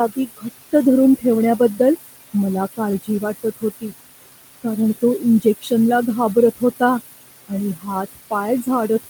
जागी घट्ट धरून ठेवण्याबद्दल मला काळजी वाटत होती, कारण तो इंजेक्शनला घाबरत होता आणि हातपाय झाडत होता.